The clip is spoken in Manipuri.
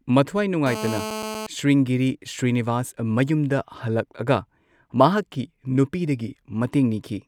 ꯃꯊ꯭ꯋꯥꯏ ꯅꯨꯉꯥꯏꯇꯅ ꯁ꯭ꯔꯤꯡꯒꯦꯔꯤ ꯁ꯭ꯔꯤꯅꯤꯕꯥꯁ ꯃꯌꯨꯝꯗ ꯍꯂꯛꯑꯒ ꯃꯍꯥꯛꯀꯤ ꯅꯨꯄꯤꯗꯒꯤ ꯃꯇꯦꯡ ꯅꯤꯈꯤ꯫